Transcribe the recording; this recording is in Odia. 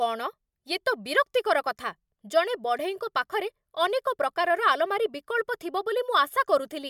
କ'ଣ? ୟେ ତ ବିରକ୍ତିକର କଥା! ଜଣେ ବଢ଼େଇଙ୍କ ପାଖରେ ଅନେକ ପ୍ରକାରର ଆଲମାରୀ ବିକଳ୍ପ ଥିବ ବୋଲି ମୁଁ ଆଶା କରୁଥିଲି।